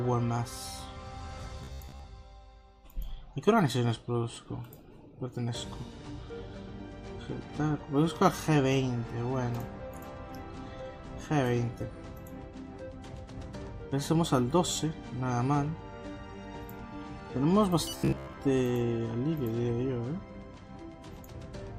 más. ¿Y qué organizaciones produzco? Pertenezco. Produzco al G20, bueno. G20. Pensemos al 12, nada mal. Tenemos bastante alivio, diría yo, ¿eh?